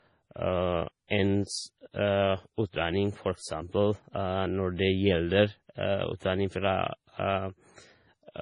ens utdanning, for eksempel når det gjelder utdanning fra